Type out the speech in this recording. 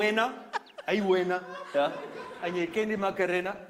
wena, hy wena, ja. En jy ken die Macarena?